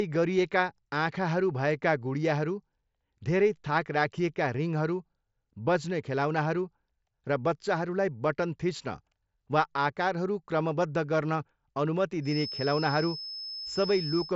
गरिएका आँखाहरू भएका गुडियाहरू, धेरै थाक राखिएका रिङहरू, बज्ने खेलौनाहरू, र बच्चाहरूलाई बटन थिच्न वा आकारहरू क्रमबद्ध गर्न अनुमति दिने खेलौनाहरू सबै